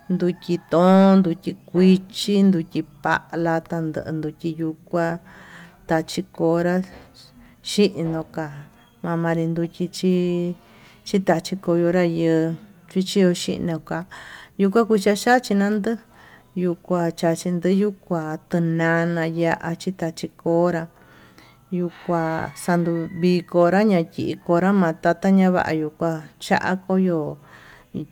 Nduchi tón nduchi kuichi nduchi palata yuchi kua tachi konrá, xhinoka mamanri nduchi chí chitachi koroya yo'ó chichio xhinoká yuu ka kunachachi yandó yuu kua chachi yen yuu kuá tunana ya'á chichachi konrá yuu kua ñayivonra ñaxankonra yuu kua chokoyo ituu